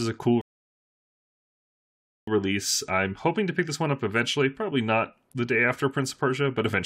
is a cool release. I'm hoping to pick this one up eventually. Probably not the day after Prince of Persia, but